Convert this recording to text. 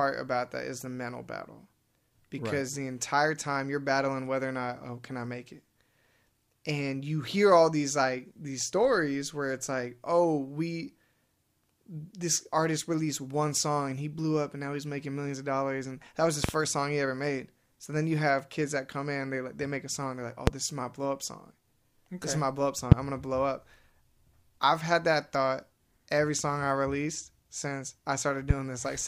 about that is the mental battle, because right. the entire time you're battling whether or not oh can I make it, and you hear all these like these stories where it's like oh we this artist released one song and he blew up and now he's making millions of dollars and that was his first song he ever made. So then you have kids that come in, they like they make a song, they're like, "Oh, this is my blow up song. Okay. This is my blow up song. I'm gonna blow up." I've had that thought every song I released since I started doing this like